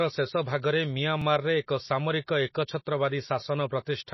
ଶେଷଭାଗରେ ମିଆଁମାରରେ ଏକ ସାମରିକ ଏକଛତ୍ରବାଦୀ ଶାସନ ପ୍ରତିଷ୍ଠା